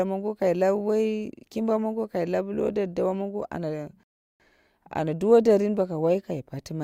mongo kai lau kimba mongo, kai lau lo daddawa mongo ana duwo darin boko wai kai patimai